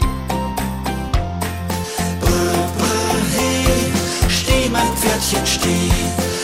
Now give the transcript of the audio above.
Pferdchen steh.